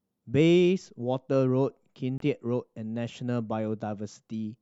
Bayswater Road Kian Teck Road and National Biodiversity